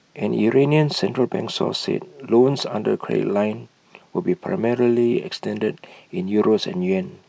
an Iranian central bank source said loans under the credit line would be primarily extended in euros and yuan